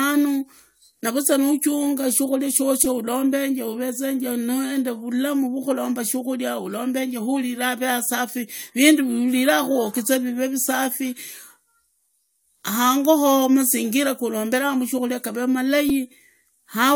naruzwa nuchanga shukuria shosho ulombenge. uvezenge nuvulamu rwa khulomba shukuria. uu uriraa avee asafi. rindu viuriraa vivee safi uogizee, hango hoho mazingira ga urombenamu shukuria gavee malai